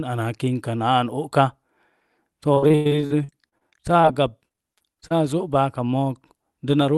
ana a kinkau a nan o'ka too ri erizə saa gap saa zo' baala mook dəna